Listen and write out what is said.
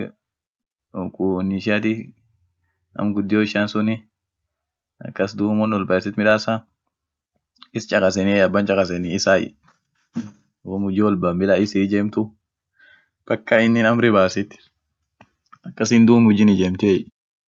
wonni ishia nam gudio ishian suni akas duum won wolba midasa is chakaseniey abban chakasen issay duum hujji wolba bila is hi ijemtu pakka innin amri basit akasin duum hujjin ijemtiey yonkun